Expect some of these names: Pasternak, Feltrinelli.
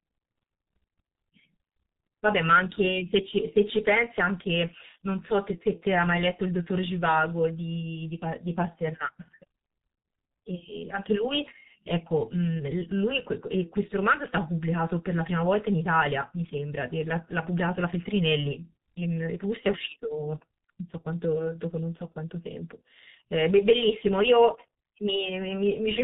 Vabbè, ma anche se ci, se ci pensi, anche, non so te- se te hai mai letto il dottor Givago di, di, Pa- di Pasternak. E anche lui, ecco, mh, l- lui, que- e questo romanzo è stato pubblicato per la prima volta in Italia, mi sembra, de- l'ha l'ha pubblicato la Feltrinelli, in Russia è uscito non so quanto, dopo non so quanto tempo. Eh, be- bellissimo, io mi, mi, mi- mi ci